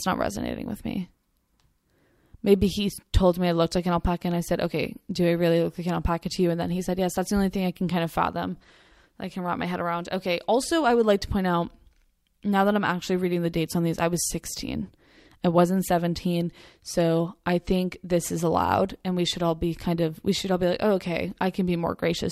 not resonating with me. Maybe he told me I looked like an alpaca and I said, okay, do I really look like an alpaca to you? And then he said, yes, that's the only thing I can kind of fathom. I can wrap my head around. Okay. Also, I would like to point out now that I'm actually reading the dates on these, I was 16. I wasn't 17. So I think this is allowed and we should all be kind of, we should all be like, oh, okay, I can be more gracious